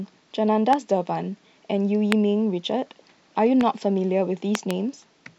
Janadas Devan and Eu Yee Ming Richard are you not familiar with these names